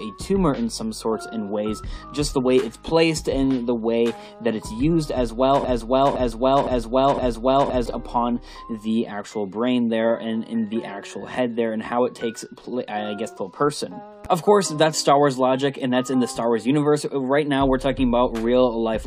a tumor in some sorts and ways, just the way it's placed and the way that it's used as well, upon the actual brain there and in the actual head there and how it takes, I guess, actual person. Of course, that's Star Wars logic, and that's in the Star Wars universe. Right now, we're talking about real life